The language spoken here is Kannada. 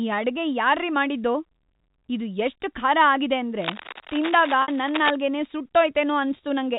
ಈ ಅಡ್ಗೆ ಯಾರ್ರೀ ಮಾಡಿದ್ದು? ಇದು ಎಷ್ಟ್ ಖಾರ ಆಗಿದೆ ಅಂದ್ರೆ ತಿಂದಾಗ ನನ್‌ ನಾಲ್ಗೆನೇ ಸುಟ್ಟೋಯ್ತೇನೋ ಅನ್ಸ್ತು ನಂಗೆ.